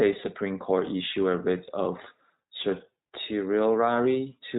States Supreme Court issued a writ of certiorari to